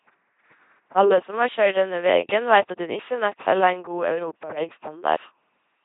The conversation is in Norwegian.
Alle som har køyrd denne vegen veit at den ikkje nett held ein god europavegstandard.